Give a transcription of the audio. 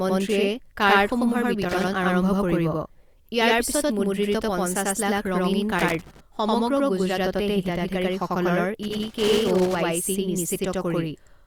প্ৰধানমন্ত্ৰীয়ে কাৰ্ডসমূহৰ বিতৰণ আৰম্ভ কৰিব, ইয়াৰ পিচত মুদ্ৰিত পঞ্চাছ লাখ ৰঙীণ কাৰ্ড সমগ্ৰ গুজৰাটতে হিতাধিকাৰীসকলৰ E K O Y C নিশ্চিত কৰি